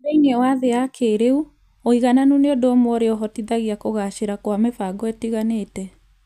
Thĩinĩ wa thĩ ya kĩĩrĩu, ũigananĩru nĩ ũndũ ũmwe ũrĩa ũhotithagia kũgaacĩra kwa mĩbango ĩtiganĩte.